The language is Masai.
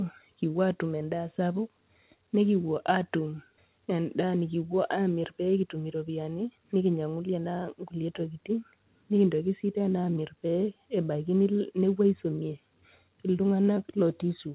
kipuo atum endaa sapuk nikipuo atumendaa nikipuo amir pekitum ropiyani nikinyangunye nkulie tokitin nikintoki sinye amiri pe nepuo aisumie ltunganak otii